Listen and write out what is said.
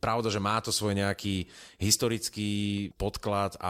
pravda, že má to svoj nejaký historický podklad